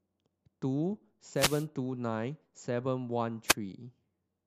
two seven two nine seven one three